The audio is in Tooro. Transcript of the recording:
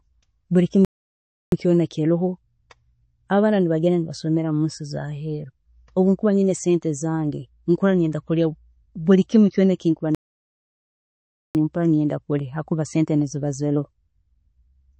buri kimu kyoona kiroho, abaana nibagenda nibasomera munsi ezaheeru, obu nkuba nyine sente zange, buri kimu kyoona ekinkuba ninyenda kukora ninkikora habwokuba sente niziba zikozireki,